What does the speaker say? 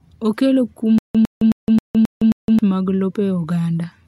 okelo kum mag lope oganda